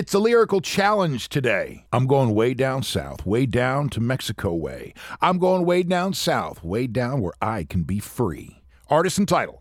It's a lyrical challenge today. I'm going way down south, way down to Mexico way. I'm going way down south, way down where I can be free. Artist and title.